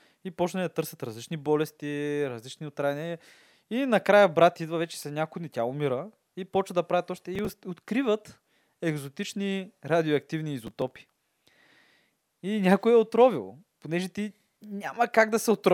и почна да търсят различни болести, различни отравяния. И накрая брат идва вече след някой, дни, тя умира и почва да правят още и откриват екзотични радиоактивни изотопи. И някой е отровил, понеже ти няма как да се отровиш